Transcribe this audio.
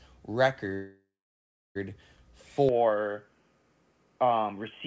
record for um, receiving yards, and I think he